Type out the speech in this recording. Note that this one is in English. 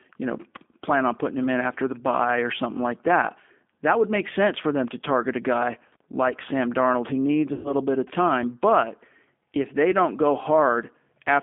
you know plan on putting him in after the bye or something like that. That would make sense for them to target a guy like Sam Darnold, who needs little bit of time. But if they don't go hard